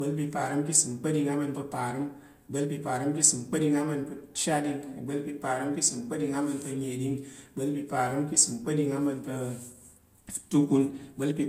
ìgbá̱l ka̱ ìsəm kpa̱ɗing ama̱n pa̱ aparəm. ìgbá̱l ka̱ ìsəm kpa̱ɗing ama̱n pa̱ ashatɗin. ìgbá̱l ka̱ ìsəm kpa̱ɗing ama̱n pa̱ anəɗing. ìgbá̱l ka̱ ìsəm kpa̱ɗing ama̱n pa̱ atukun. ìgbá̱l